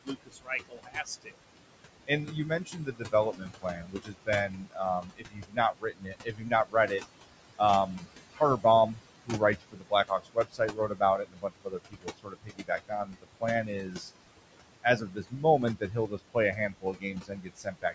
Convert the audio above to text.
Lukas Reichel has to. And you mentioned the development plan, which has been, um, if you've not written it, if you've not read it, um, Carter Baum, who writes for the Blackhawks website, wrote about it, and a bunch of other people have sort of piggybacked on that. The plan is, as of this moment, that he'll just play a handful of games, and get sent back